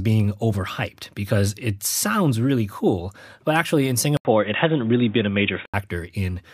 being overhyped because it sounds really cool, but actually in Singapore, it hasn't really been a major factor in